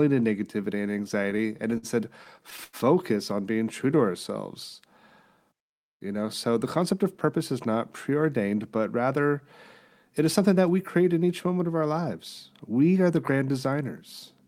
in negativity and anxiety and instead focus on being true to ourselves. You know, so the concept of purpose is not preordained, but rather it is something that we create in each moment of our lives. We are the grand designers